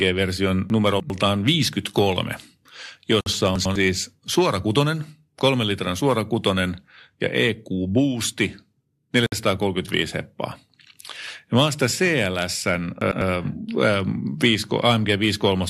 AMG-version numeroltaan 53, jossa on siis suorakutonen, kolmen litran suorakutonen ja EQ-boosti 435 heppaa. Ja mä oon sitä CLS äh, AMG 53